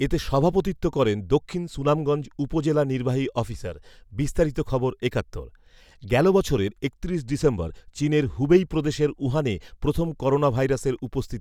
এতে সভাপতিত্ব করেন দক্ষিণ সুনামগঞ্জ উপজেলা নির্বাহী অফিসার। বিস্তারিত খবর একাত্তর, গেল বছরের একত্রিশ ডিসেম্বর চীনের হুবেই প্রদেশের উহানে প্রথম করোনাভাইরাসের উপস্থিতি